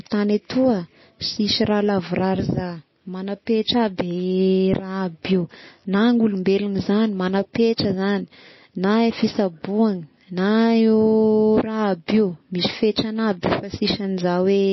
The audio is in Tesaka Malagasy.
tagny etoa sisy raha lavorary zah, manapetra aby raha aby io, na ny olombelogna zagny manapetra zagny, na i fisaboagna na io raha aby io misy fetragny aby io fa sisy anzao hoe